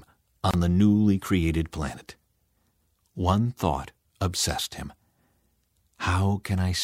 on the newly created planet. One thought obsessed him How can I